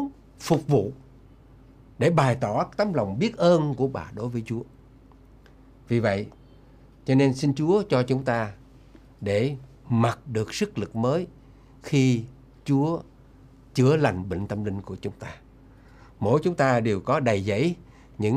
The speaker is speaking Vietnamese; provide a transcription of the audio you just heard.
phục vụ để bày tỏ tấm lòng biết ơn của bà đối với Chúa. Vì vậy, cho nên xin Chúa cho chúng ta để mặc được sức lực mới khi Chúa chữa lành bệnh tâm linh của chúng ta. Mỗi chúng ta đều có đầy dẫy những